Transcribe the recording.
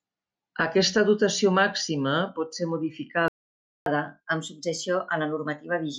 Aquesta dotació màxima pot ser modificada, amb subjecció a la normativa